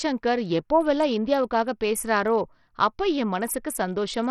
ஜெய்சங்கர் எப்போவெல்லாம் இந்தியாவுக்காக பேசறாரோ அப்ப என் மனசுக்கு சந்தோஷமா